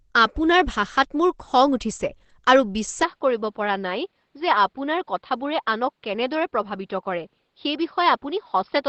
আপোনাৰ ভাষাত মোৰ খং উঠিছে আৰু বিশ্বাস কৰিব পৰা নাই যে আপোনাৰ কথাবোৰে আনক কেনেদৰে প্ৰভাৱিত কৰে সেই বিষয়ে আপুনি সচেতন